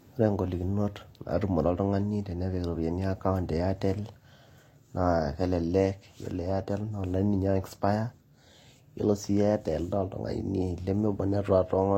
Ore inkolikinot naatumore oltung'ani tenepik iron account e Airtel naaa ore Airtel kelelek yiolo Airtel naa olaini ninye oo expire yiolo sii Airtel naa olaini limibung network